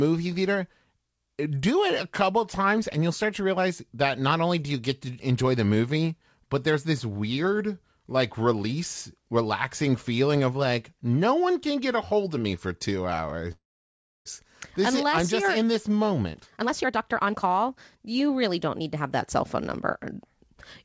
movie theater do it a couple times and you'll start to realize that not only do you get to enjoy the movie but there's this weird like release, relaxing feeling of like no one can get a hold of me for two hours. This unless is, I'm just in this moment. Unless you're a doctor on call, you really don't need to have that cell phone number.